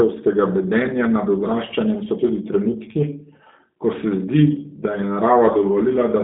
starševskega bedenja nad odraščanjem so tudi trenutki, ko se zdi, da je narava dovolila, da